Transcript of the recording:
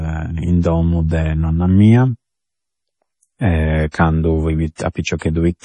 in dommu de nonna mia. Candu fui a piccioccheddu